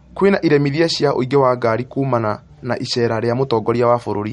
kwĩna iremithia cia ũingĩ wa ngari kuumana na icera rĩa mũtongoria wa bũrũri